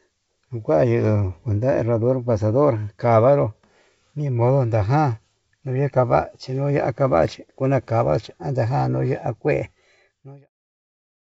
kukuayedo unda erador pasador, kandaro nimodo naján nindo kanva'a chinoyo kavachí una kavachi ndakayu ya'a, ya'á kue unaynuu medida.